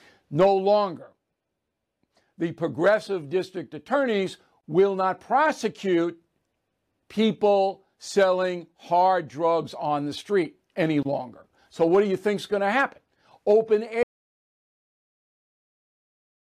No longer. The progressive district attorneys will not prosecute people selling hard drugs on the street any longer. So, what do you think's going to happen? Open air.